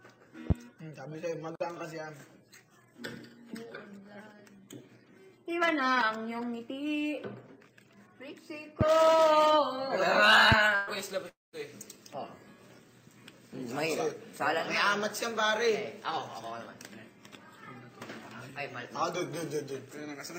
Hmm, sabi sa'yo, magang kasi yan. Oh, God. Iba na ang iyong ngiti. Ripsi ko. Pero guys, labas eh. Oh. May sala May amat siyang Okay. Eh, ako, ako naman. Ay, mal. Ako, dud, dud, dud, dud. Kaya na, nasa